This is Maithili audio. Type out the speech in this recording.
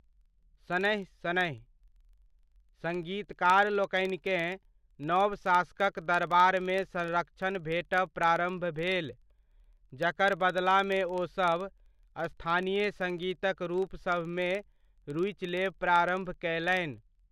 शनैः शनैः, सङ्गीतकार लोकनिकेँ नव शासकक दरबारमे संरक्षण भेटब प्रारम्भ भेल, जकर बदलामे ओ सभ स्थानीय सङ्गीतक रूप सभमे रुचि लेब प्रारम्भ कयलनि।